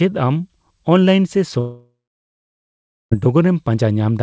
ᱪᱮᱫ ᱟᱢ ᱚᱱᱞᱟᱭᱤᱱ ᱥᱮ ᱰᱚᱜᱚᱨᱮᱢ ᱯᱟᱸᱡᱟ ᱧᱟᱢ